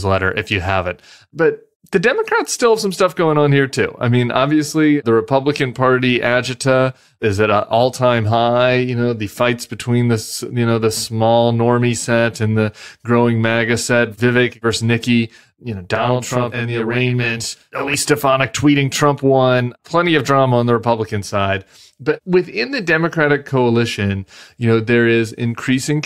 newsletter if you haven't. But the Democrats still have some stuff going on here too. I mean, obviously the Republican Party agita is at an all-time high. You know, the fights between this, you know, the small normie set and the growing MAGA set, Vivek versus Nikki, you know, Donald Trump and the arraignment, Elise Stefanik tweeting Trump won, plenty of drama on the Republican side. But within the Democratic coalition, you know, there is increasing